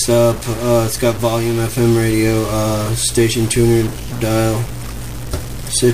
up. Uh, it's got volume, FM radio, uh, station tuner dial, set